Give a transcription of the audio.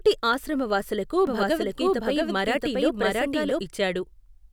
ఆశ్రమవాసులకు భగవద్గీతపై మరాఠీలో ప్రసంగాలు ఇచ్చాడు.